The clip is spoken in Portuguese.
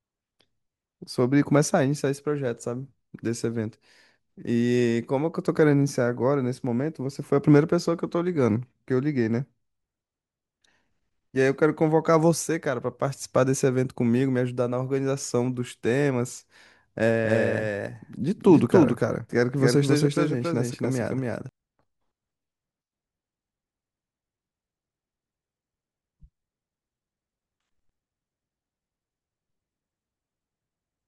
sobre começar a iniciar esse projeto, sabe? Desse evento. E como é que eu tô querendo iniciar agora, nesse momento, você foi a primeira pessoa que eu tô ligando, que eu liguei, né? E aí eu quero convocar você, cara, pra participar desse evento comigo, me ajudar na organização dos temas, é... de tudo, cara. Quero que você esteja presente nessa caminhada.